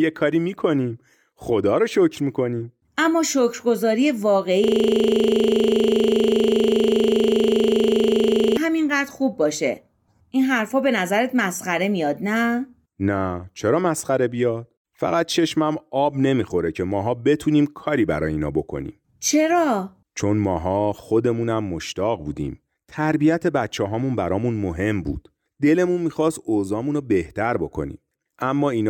یه کاری میکنیم خدا رو شکر میکنیم اما شکرگزاری واقعی همینقدر خوب باشه این حرفا به نظرت مسخره میاد نه؟ نه چرا مسخره بیاد؟ فقط چشمم آب نمیخوره که ماها بتونیم کاری برای اینا بکنیم چرا؟ چون ماها خودمونم مشتاق بودیم تربیت بچه هامون برامون مهم بود دلمون میخواست اوزامون رو بهتر بکنیم اما اینا